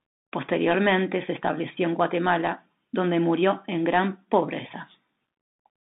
Posteriormente se estableció en Guatemala, donde murió en gran pobreza.